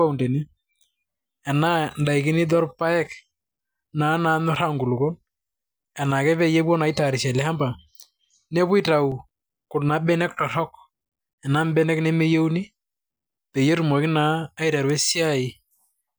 aun tene enaa daikin naijo irpaek naa nanyora nkulukuok, enaa kepuo naa aitarisha ele shamba nepuo aitau kuna benek torok enaa benek nemeyouni peyie etumoki naa aiteru esiai